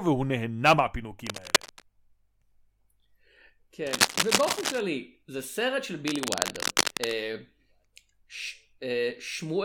והוא נהנה מהפינוקים האלה. כן, ובאופן כללי, זה סרט של בילי ויילדר. אה, ש... אה, שמואל